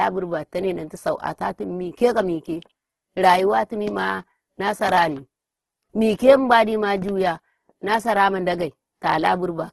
birba ditane Nnanta saukatatun mike ka mike rayuwati mima nasarani mike mbadi, ma juya, nasarama Ndagei tala birba